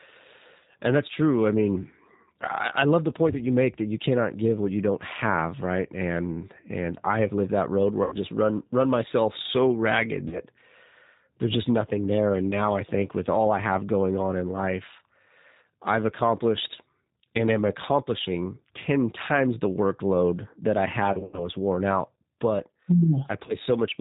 and that's true. I mean, I, I love the point that you make that you cannot give what you don't have, right? And and I have lived that road where just run run myself so ragged that there's just nothing there. And now I think with all I have going on in life, I've accomplished and am accomplishing 10 times the workload that I had when I was worn out. But mm-hmm. I place so much